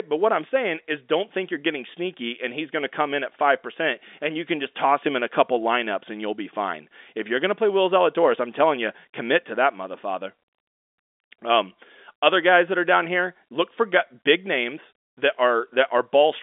But what I'm saying is don't think you're getting sneaky and he's going to come in at 5% and you can just toss him in a couple lineups and you'll be fine. If you're going to play Will Zalatoris, I'm telling you, commit to that father. Um, other guys that are down here, look for big names that are that are ball